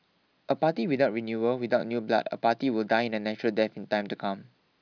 a party without renewal without new blood a party will die in a natural death in time to come